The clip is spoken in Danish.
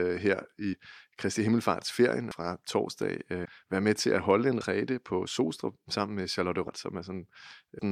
her i Kristi Himmelfarts ferien, fra torsdag, øh, være med til at holde en retræte på Sostrup sammen med Charlotte Rørt, som er sådan kristen